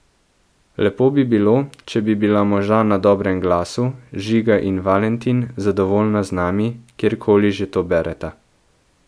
Lepo bi bilo, če bi bila moža na dobrem glasu, Žiga in Valentin, zadovoljna z nami, kjerkoli že to bereta.